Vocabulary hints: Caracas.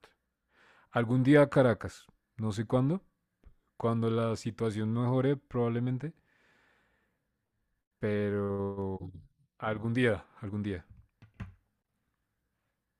Algún día Caracas. No sé cuándo. Cuando la situación mejore, probablemente. Pero algún día, algún día.